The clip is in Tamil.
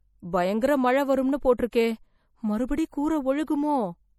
பயங்கர மழை வரும்னு போட்டிருக்கே, மறுபடி கூரை ஒழுகுமோ